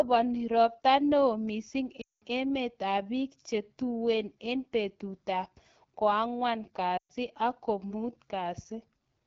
Roponi ropta neoo misiing emet ab biik che tuen eng betut ab gwang'wan kazi ak komuut kazi